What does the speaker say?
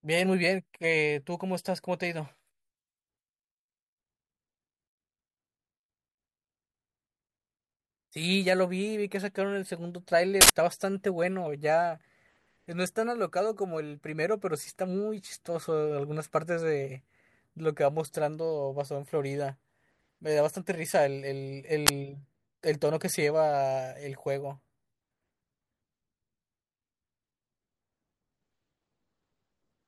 Bien, muy bien. que tú cómo estás? ¿Cómo te ha ido? Sí, ya lo vi, vi que sacaron el segundo tráiler, está bastante bueno, ya no es tan alocado como el primero, pero sí está muy chistoso algunas partes de lo que va mostrando basado en Florida. Me da bastante risa el, el, el, el tono que se lleva el juego.